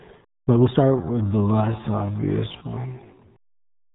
but we'll start with the less obvious one.